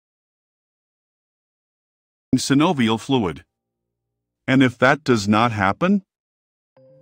synovial fluid. And if that does not happen?